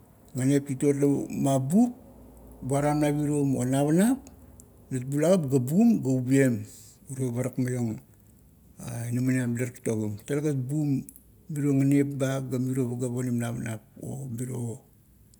nganep tituot la mabup, buaram navirom o navanap, inat bula ga bum ga ubiem uro parak maiong inaminiap mila taktogim, talegat bum miro nganep ba ga miro pagap onim navanap o miro